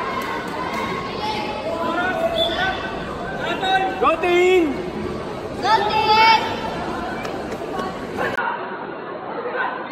Rất tin Rất tin